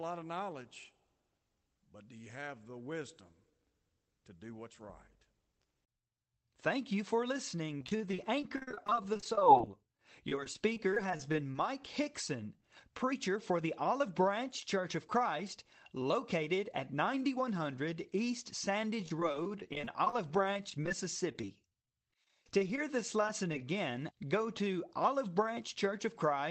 lot of knowledge, but do you have the wisdom to do what's right? Thank you for listening to The Anchor of the Soul. Your speaker has been Mike Hickson, preacher for the Olive Branch Church of Christ, located at 9100 East Sandidge Road in Olive Branch, Mississippi. To hear this lesson again, go to olivebranchchurchofchrist.org.